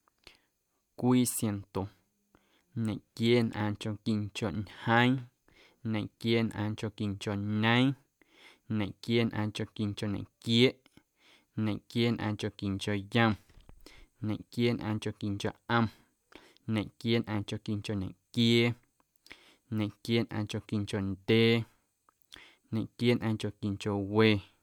Cwii siaⁿnto, ñequieenꞌaaⁿnchonquincho ñjeeⁿ, ñequieenꞌaaⁿnchonquincho ñeeⁿ, ñequieenꞌaaⁿnchonquincho nequieeꞌ, ñequieenꞌaaⁿnchonquincho yom, ñequieenꞌaaⁿnchonquincho ꞌom, ñequieenꞌaaⁿnchonquincho ñequiee, ñequieenꞌaaⁿnchonquincho ndyee, ñequieenꞌaaⁿnchonquincho we,